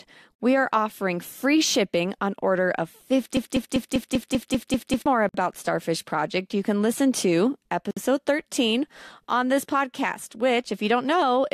We are offering free shipping on order of $50 more about Starfish Project, you can listen to episode 13 on this podcast, which, if you don't know,